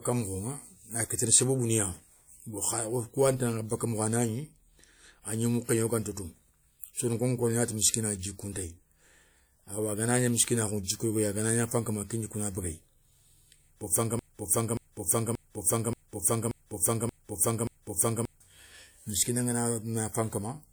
baka mokhoŋa a kiténé sobobou niya bon, kha wonka yatini aŋa baka mokho ana gni, agni moukhé gna woganta tou. Soninko ŋa kono i na ti miskina djikoun téye, awa gana gna miskinakhou djikou yogo yéyi agana gna fankama ken djikou na beugéye, bon fankama Miskina ngana gna fankama